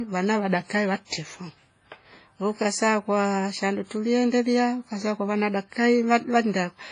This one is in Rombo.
vwana wa dakka ilwaktefo ukasakwa shandu tulie ndelia kwanza kwa vana daka ehh vaj- vajunda